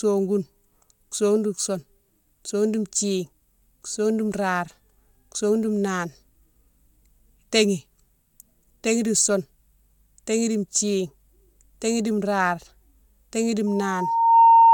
sogoune, sogoune di soune, sogoune di thine, sogoune di rare, sogoune di nane, taghi. Taghi di soune, taghi di thine, taghi di rare, taghi di nane,